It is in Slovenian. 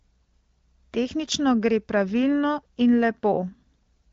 Tehnično gre pravilno in lepo.